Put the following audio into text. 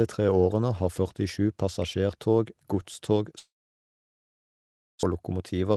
tre årene har 47 passasjertog, godstog, og lokomotiver